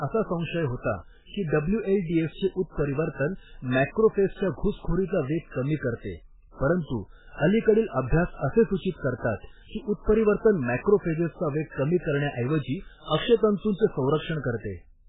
असा संशय होता की डब्ल्यूएलडीएसचे उत्परिवर्तन मॅक्रोफेजच्या घुसखोरीचा वेग कमी करते, परंतु अलीकडील अभ्यास असे सूचित करतात की उत्परिवर्तन मॅक्रोफेजेसचा वेग कमी करण्याऐवजी अक्षतंतूंचे संरक्षण करते.